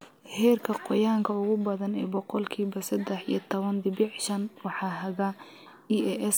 Heerka qoyaanka ugu badan ee boqolkiba sadah iyo tawan dibic shan waxaa haga EAS